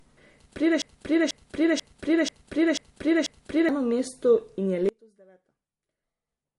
Pri eno mesto in je letos deveta.